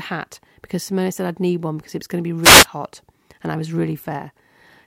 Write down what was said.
hat because Simona said I'd need one because it was going to be really hot, and I was really fair.